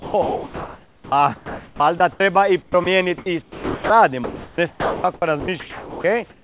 opa, va, valjda treba i promijeniti to što radimo, ne samo kako razmišljamo, ok?